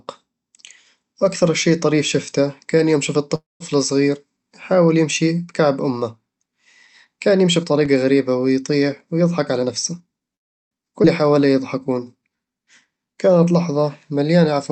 أكثر شي طريف شفته كان يوم شفت طفل صغير يحاول يمشي بكعب أمه كان يمشي بطريقة غريبة ويطيح ويضحك على نفسه، وكل اللي حواليه يضحكون كانت لحظة مليانة